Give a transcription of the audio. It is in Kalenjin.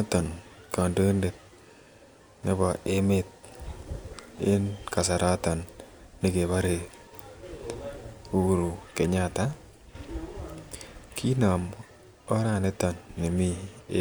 noton kandoindet nebo emet en kasaraton nekebare Uhuru Kenyatta ih kinam oranito nimii